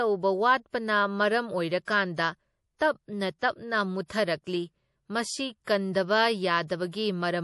ꯇꯧꯕ ꯋꯥꯠꯄꯅ ꯃꯔꯝ ꯑꯣꯏꯔꯀꯥꯟꯗ ꯇꯞꯅ ꯇꯞꯅ ꯃꯨꯠꯊꯔꯛꯂꯤ, ꯃꯁꯤ ꯀꯟꯗꯕ ꯌꯥꯗꯕꯒꯤ ꯃꯔꯝ